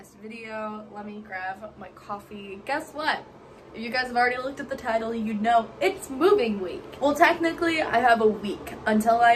video. Let me grab my coffee. Guess what? If you guys have already looked at the title, you know it's moving week. Well, technically I have a week until I